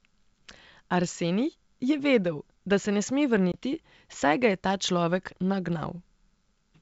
Arsenij je vedel, da se ne sme vrniti, saj ga je ta človek nagnal.